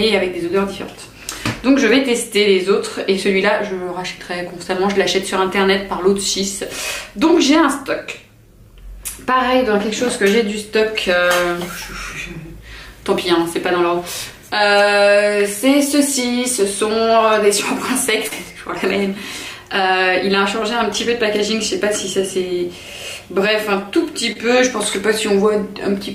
avec des odeurs différentes. Donc je vais tester les autres et celui-là je le rachèterai constamment, je l'achète sur internet par l'autre 6. Donc j'ai un stock. Pareil dans quelque chose que j'ai du stock, euh, tant pis hein, c'est pas dans l'ordre. Euh, c'est ceci, ce sont euh, des surpoints secs. c'est toujours la même. il a changé un petit peu de packaging, je sais pas si ça c'est Bref, un tout petit peu, je pense que pas si on voit un petit